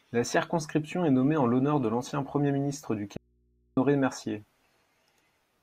La circonscription est nommée en l'honneur de l'ancien premier ministre du Honoré Mercier.